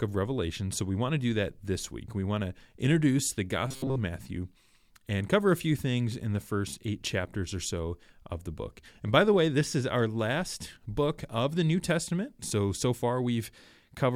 of Revelation. So we want to do that this week. We want to introduce the Gospel of Matthew and cover a few things in the first eight chapters or so of the book. And by the way, this is our last book of the New Testament. So, so far we've covered